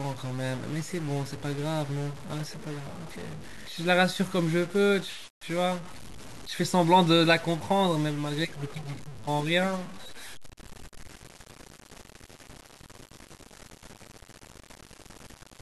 quand même, mais c'est bon, c'est pas grave non. Ah c'est pas grave, ok. Je la rassure comme je peux, tu, tu vois. Je fais semblant de la comprendre, même malgré que je ne comprends rien,